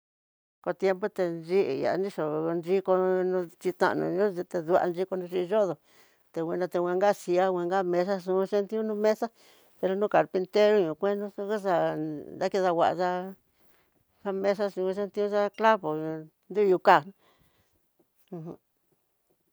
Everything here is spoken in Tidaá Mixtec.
ko tiempo nri ñanixó nrikono xhitano yo'o, titangua dikonixhi yodo tenguanka ti nguanka silla, nguanka mesa xhun xitiuno mesá, pero no carpintero ñoo ngueno xokoxa'a na kidanguaxa, xa mesa xakiunxa clavo nriyuu ká'a uj.